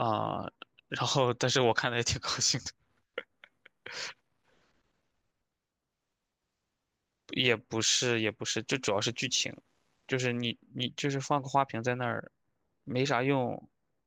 啊，然后但是我看的也挺高兴的，也不是也不是，就主要是剧情，就是你你就是放个花瓶在那儿，没啥用，